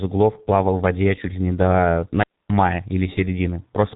углов плавал в воде чуть ли не до мая или середины, просто